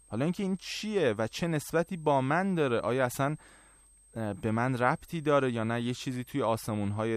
حالا اینکه این چیه و چه نسبتی با من داره آیا اصلا به من ربطی داره یا نه یه چیزی توی های